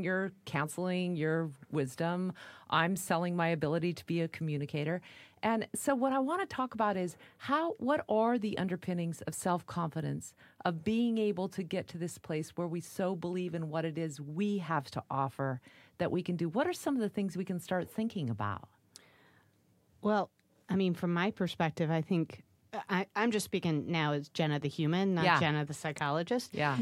your counseling, your wisdom. I'm selling my ability to be a communicator. And so, what I want to talk about is how, what are the underpinnings of self confidence, of being able to get to this place where we so believe in what it is we have to offer that we can do? What are some of the things we can start thinking about? Well, I mean, from my perspective, I think I, am just speaking now as Jenna the human, not yeah. Jenna the psychologist. Yeah.